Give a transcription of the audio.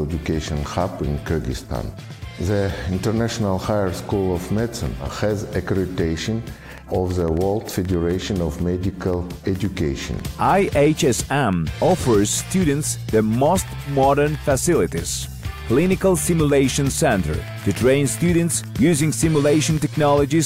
education hub in Kyrgyzstan. The International Higher School of Medicine has accreditation of the World Federation of Medical Education. IHSM offers students the most modern facilities. Clinical Simulation Center to train students using simulation technologies